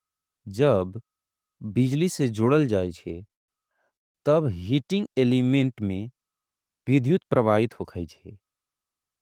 जब बिजली से जोडल जायेंचे, तब हीटिंग एलिमेंट में विध्यूत प्रवाहित होगायेंचे,